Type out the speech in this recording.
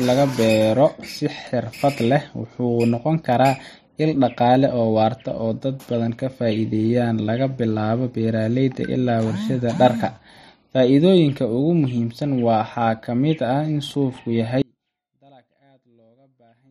laga beero si xirfad leh, wuxuu noqon karaa il dhaqaale oo waarta oo dad badan ka faa’iidayaan—laga bilaabo beeraleyda illaa warshadaha dharka. Faa’iidooyinka ugu muhiimsan waxaa kamid ah in suufku yahay